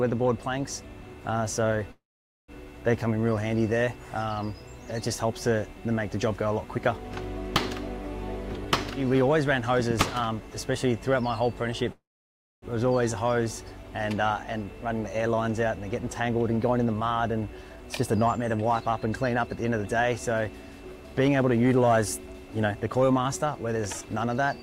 weatherboard planks. Uh, so they come in real handy there. Um, it just helps to, to make the job go a lot quicker. We always ran hoses, um, especially throughout my whole apprenticeship. It was always a hose and, uh, and running the airlines out and they're getting tangled and going in the mud and it's just a nightmare to wipe up and clean up at the end of the day. So being able to utilise, you know, the Coil Master where there's none of that